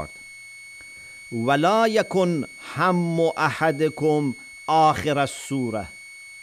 ولا يكن هم أحدكم آخر السورة.